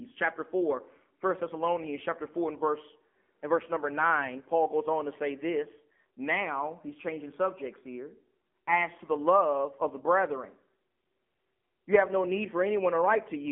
Chapter 4, 1 Thessalonians chapter 4 and verse and verse number 9. Paul goes on to say this. Now he's changing subjects here. As to the love of the brethren. You have no need for anyone to write to you,